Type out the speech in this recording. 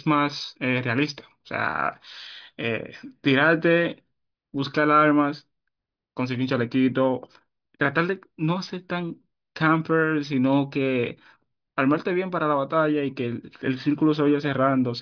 más eh, realista. O sea, eh, tirarte, buscar armas, conseguir un chalequito, tratar de no ser tan camper, sino que armarte bien para la batalla y que el, el círculo se vaya cerrando. O